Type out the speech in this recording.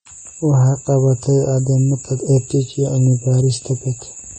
Waxay qabatay Caddaynta EdTech iyo Cilmi-baarista (BETER)